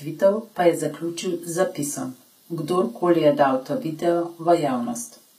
tvitov pa je zaključil z zapisom: 'Kdorkoli je dal ta video v javnost ...